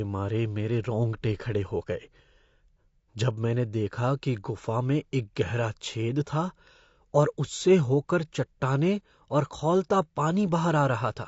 मारे मेरे रोंगटे खड़े हो गए जब मैंने देखा कि गुफ़ा में एक गहरा छेद था और उससे होकर चट्टानें और खौलता पानी बाहर आ रहा था।